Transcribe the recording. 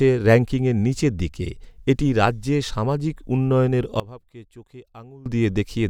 র‍্যাঙ্কিংয়ের নীচের দিকে। এটি রাজ্যে সামাজিক উন্নয়নের অভাবকে চোখে আঙুল দিয়ে দেখিয়ে